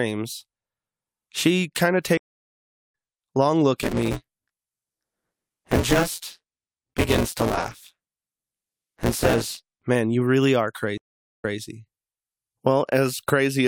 dreams, she kind of takes long look at me and just begins to laugh and says, Man, you really are crazy. Well, as crazy